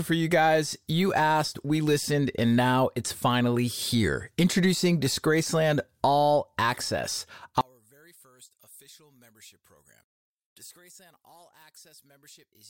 for you guys. You asked, we listened, and now it's finally here. Introducing Disgraceland All Access, our very first official membership program. Disgraceland All Access membership is